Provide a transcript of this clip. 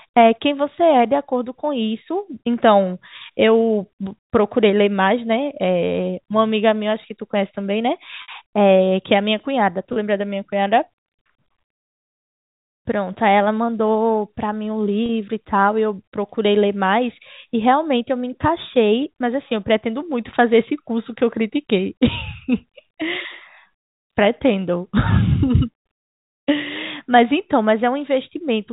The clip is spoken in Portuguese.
é, quem você é de acordo com isso. Então, eu b- procurei ler mais, né? É, uma amiga minha, acho que tu conhece também, né? É, que é a minha cunhada. Tu lembra da minha cunhada? Pronto, aí ela mandou para mim um livro e tal, e eu procurei ler mais, e realmente eu me encaixei, mas assim, eu pretendo muito fazer esse curso que eu critiquei. Pretendo. Mas então, mas é um investimento